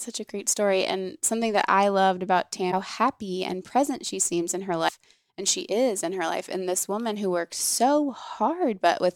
such a great story. And something that I loved about Tammy how happy and present she seems in her life. And she is in her life. And this woman who worked so hard, but with